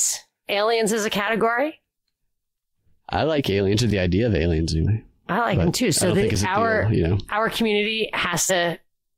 Aliens is a category. I like aliens or the idea of aliens anyway. I like but them too. So the, our deal, you know. our community has to